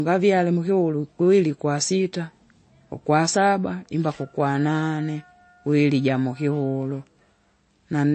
ungavyale mukiulu ukwiwiri kwasita, ukwasaba imbaka ukwanane, kweli ijamukihulu, nani